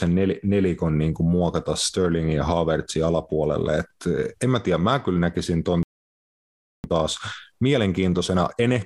nel- nelikon niin kuin muokata Sterlingin ja Havertzin alapuolelle. Et eh, en mä tiedä, mä kyllä näkisin ton taas mielenkiintoisena, en ehkä